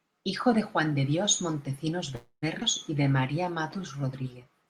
Hijo de Juan de Dios Montecinos Berríos y de María Matus Rodríguez.